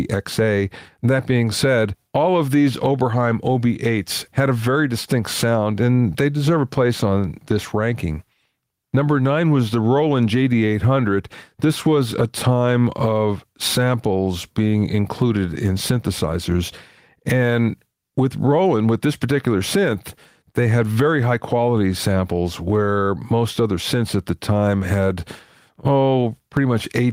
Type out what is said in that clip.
OBXA. That being said, all of these Oberheim OB8s had a very distinct sound and they deserve a place on this ranking. Number nine was the Roland JD800. This was a time of samples being included in synthesizers. And with Roland, with this particular synth, they had very high quality samples where most other synths at the time had, oh, pretty much 8